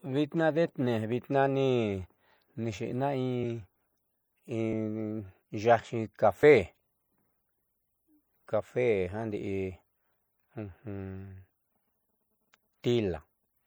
vitnaa deetnee vitnaa ni xi'ina in yaáxi cafe ndiitila